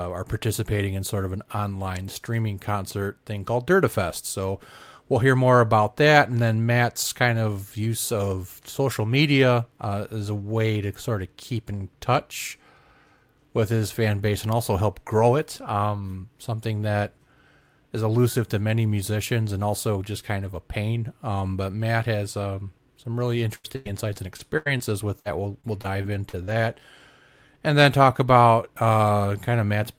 uh, are participating in sort of an online streaming concert thing called Dirtafest. So we'll hear more about that. And then Matt's kind of use of social media uh, as a way to sort of keep in touch with his fan base and also help grow it. Um, something that is elusive to many musicians and also just kind of a pain. Um, but Matt has um, some really interesting insights and experiences with that. We'll, we'll dive into that. And then talk about uh, kind of Matt's